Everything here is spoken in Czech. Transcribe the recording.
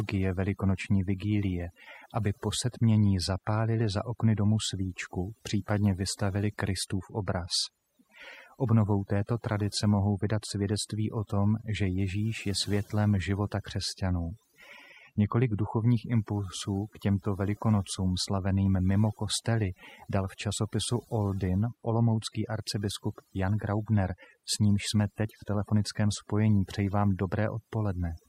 velikonoční vigílie, aby po setmění zapálili za okny domu svíčku, případně vystavili Kristův obraz. Obnovou této tradice mohou vydat svědectví o tom, že Ježíš je světlem života křesťanů. Několik duchovních impulsů k těmto velikonocům slaveným mimo kostely dal v časopisu Oldin olomoucký arcibiskup Jan Graubner, s nímž jsme teď v telefonickém spojení. Přeji vám dobré odpoledne.